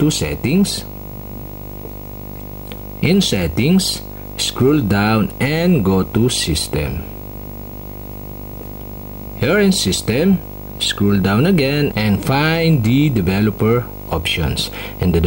settings in Settings, scroll down and go to System. Here in System, scroll down again and find the developer options and the